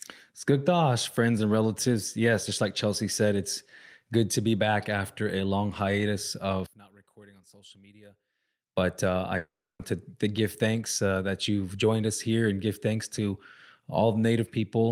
It's Skugdash, friends and relatives. Yes, just like Chelsea said, it's good to be back after a long hiatus of not recording on social media. But uh, I to, to give thanks uh, that you've joined us here and give thanks to all the Native people